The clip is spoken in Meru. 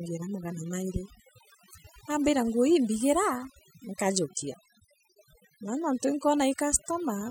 aambongera magara mairi, aambira nguu ii mbigiraa, nkajukia. Naani nontu inkwona ii customer